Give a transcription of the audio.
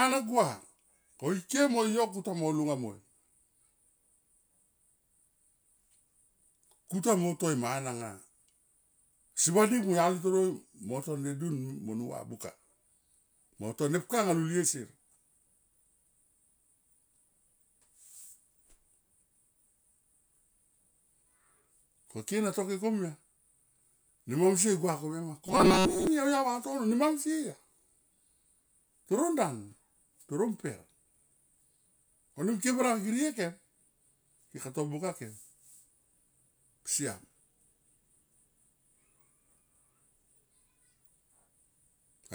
mangana gua ko ike mo yo kuta mo lunga moi kuta mo to e mana nga asi vadik moyali toro mo to nedun mon nu va buka mo to nepka luliesier ko kena to ke komia ne mam sia komia kona anini au ya vatono ne masie ya toron dan toron mper konim ke bara gire kem, kem ka to buka kem siam. Ka